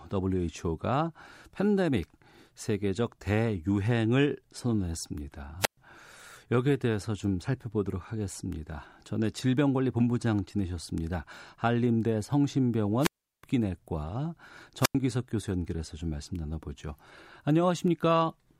WHO가 팬데믹 세계적 대유행을 선언했습니다. 여기에 대해서 좀 살펴보도록 하겠습니다. 전에 질병관리본부장 지내셨습니다. 한림대 성심병원 호흡기내과 정기석 교수 연결해서 좀 말씀 나눠보죠. 안녕하십니까?